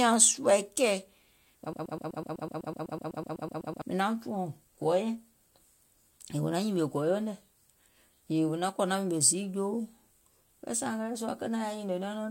miàaŋ sùȧè nȧȧŋ sùȧè kɛ̀ɛ̀, yȧwuuŋ mìŋ nauŋ tùɔ̀ŋ gɔɔyɛ, yèè wò naŋ nyìmè gɔ̀ɔ̀yɛuŋ nɛ̀, yèè wò naŋ kɔ̀ naŋ ɓèmè ziì joo, kɛɛ sȧȧmɛlɛɛ̀ sùȧ kenȧaŋ yaȧ nyìnìè nɛɛuŋ